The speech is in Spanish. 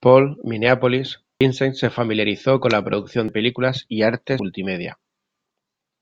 Paul, Minneapolis, Vincent se familiarizó con la producción películas y artes multimedia.